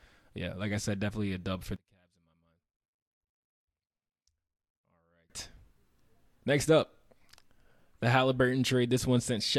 yeah, like I said, definitely a dub for the Cavs in my mind. All right, next up, the Haliburton trade, this one sent